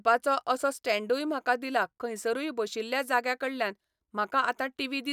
करपाचो असो स्टँण्डूय म्हाका दिला खंयसरूय बशिल्ल्या जाग्या कडल्यान म्हाका आतां टिवी